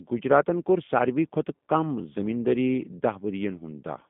گُجراتن کوٚر ساروےٕ کھۅتہٕ کم زمیندٲری دَہ ؤری ین ہُنٛد دہَ۔